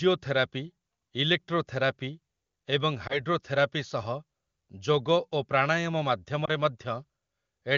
physiotherapy, electrotherapy ଏବଂ hydrotherapy ସହ ଯୋଗ ଓ ପ୍ରାଣାୟାମ ମାଧ୍ୟମରେ ମଧ୍ୟ